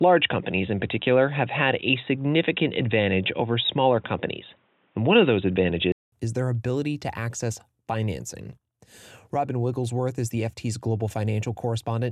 Large companies, in particular, have had a significant advantage over smaller companies. And one of those advantages is their ability to access financing. Robin Wigglesworth is the FT's global financial correspondent,